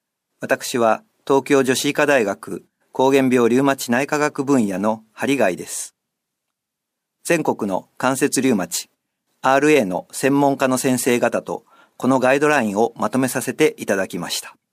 私は東京女子医科大学膠原病リウマチ内科学分野の針貝です。全国の関節リウマチ RA の専門家の先生方とこのガイドラインをまとめさせていただきました。